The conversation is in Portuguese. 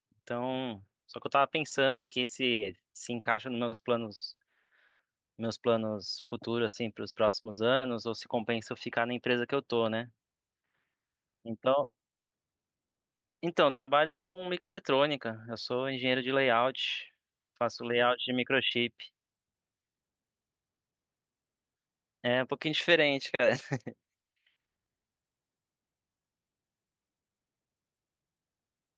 Então, só que eu tava pensando aqui se se encaixa nos meus planos, meus planos futuros, assim, pros próximos anos, ou se compensa eu ficar na empresa que eu tô, né? Então, então, eu trabalho com microeletrônica. Eu sou engenheiro de layout, faço layout de microchip. É um pouquinho diferente, cara.